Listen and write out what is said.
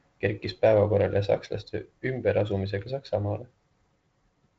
kerkis päevakorrale sakslaste ümberasumisega Saksamaale.